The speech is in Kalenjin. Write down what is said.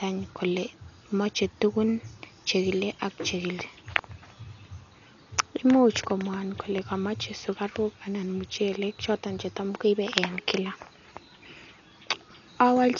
kole moche tuguk chekile ak chekile . Imuch komwowon kole komoche sukaruk ala muchelek choton chetam koibe kila. Owolji